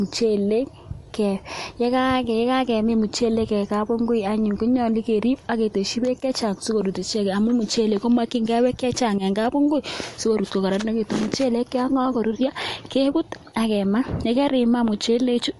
muchelek, ye kakemin muchelek eng kapingui anyuun konyolu keriip aketeshi beek chechang sikoruut ichekei amun muchelek komakchinkei beek chechang eng kapuungui sikoruut kokararanitu, muchelek yon kakoruryo kepuut ak kemaa, ye karimaa muchechu